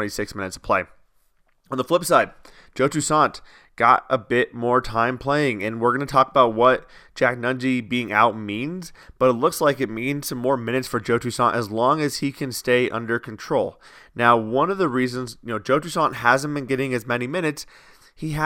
26 minutes of play. On the flip side, Joe Toussaint got a bit more time playing. And we're going to talk about what Jack Nunge being out means, but it looks like it means some more minutes for Joe Toussaint as long as he can stay under control. Now, one of the reasons, you know, Joe Toussaint hasn't been getting as many minutes, he